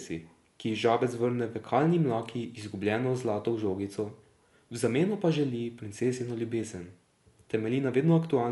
ki ji žabec vrne v kalni mlaki izgubljeno zlato žogico, v zameno pa želi princesino ljubezen, temelji na vedno aktualni